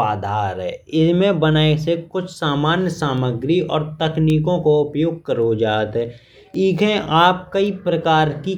आधार है। इसको बने के लाने कुछ समान सामग्री और तकनीकों को उपयोग करो जात है। एके आप कई प्रकार की